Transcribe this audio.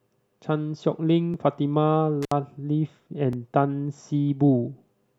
Chan Sow Lin Fatimah Lateef and Tan See Boo